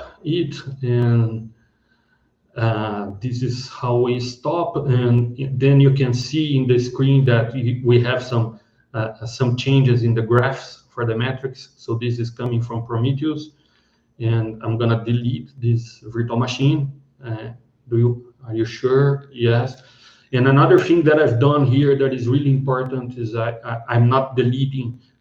it. And uh, this is how we stop. And then you can see in the screen that we have some uh, some changes in the graphs for the metrics. So this is coming from Prometheus and I'm gonna delete this virtual machine. Uh, do you are you sure? Yes. And another thing that I've done here that is really important is I, I am not deleting